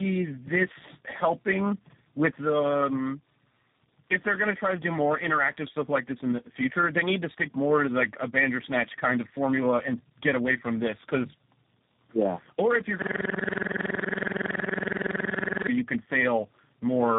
see this helping with the. Um, if they're going to try to do more interactive stuff like this in the future, they need to stick more to like a Bandersnatch kind of formula and get away from this because. Yeah. Or if you're going you can fail more